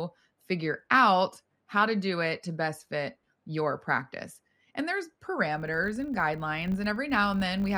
figure out how to do it to best fit your practice and there's parameters and guidelines. And every now and then we